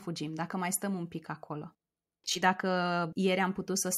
fugim, dacă mai stăm un pic acolo. Și dacă ieri am putut să